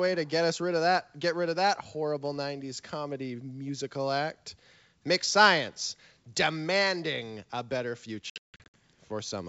way to get us rid of that, get rid of that horrible 90s comedy musical act. Mixed science, demanding a better future for some